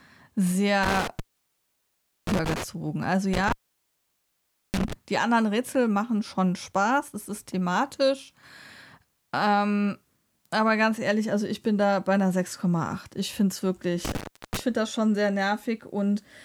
sehr runtergezogen. Also die anderen Rätsel machen schon Spaß, es ist thematisch. Ähm, aber ganz ehrlich, also ich bin da bei einer 6,8. Ich finde es wirklich, finde das schon sehr nervig und